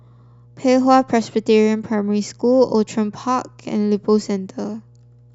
Pei Hwa Presbyterian Primary School Outram Park and Lippo Centre